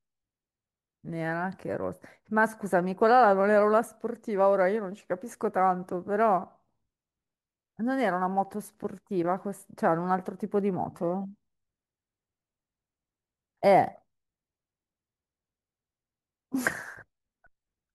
nera che rossa. Ma scusami, quella là non era una sportiva, ora io non ci capisco tanto, però non era una moto sportiva, quest- cioè era un altro tipo di moto? Eh.